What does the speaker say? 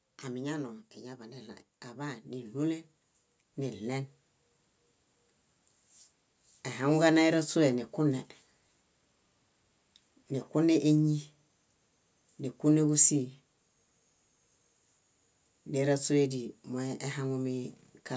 amiñano eñaḃaneɭaĩ, aḃaan níɭulen, niɭen. Aihaŋuġana eraśũe nikune, nikune éñi, níkuneġusii, néraśuedii moehaŋumi